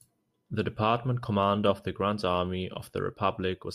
The Department Commander of the Grand Army of the Republic was